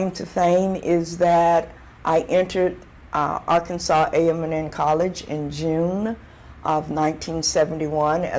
to fame is that I entered uh, Arkansas A&M College in June of 1971 as